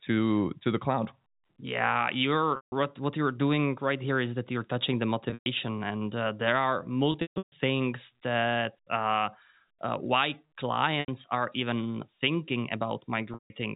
to to the cloud?" Yeah, you're what what you're doing right here is that you're touching the motivation, and uh, there are multiple things that uh, uh, why clients are even thinking about migrating